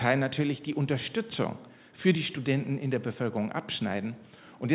natürlich die Unterstützung für die Studenten in der Bevölkerung abschneiden. Und